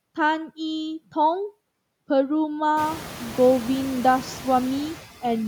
Tan E Tong Perumal Govindaswamy and